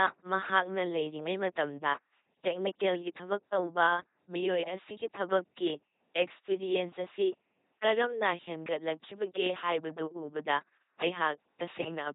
ꯃꯍꯥꯛꯅ ꯂꯩꯔꯤꯉꯩ ꯃꯇꯝꯗ ꯇꯦꯛꯅꯤꯀꯦꯜꯒꯤ ꯊꯕꯛ ꯇꯧꯕ ꯃꯤꯑꯣꯏ ꯑꯁꯤꯒꯤ ꯊꯕꯛꯀꯤ ꯑꯦꯛ꯭ꯁꯄꯔꯤꯌꯦꯟꯁ ꯑꯁꯤ ꯀꯔꯝꯅ ꯍꯦꯟꯒꯠꯂꯛꯈꯤꯕꯒꯦ ꯍꯥꯏꯕꯗꯨ ꯎꯕꯗ ꯑꯩꯍꯥꯛ ꯇꯁꯦꯡꯅ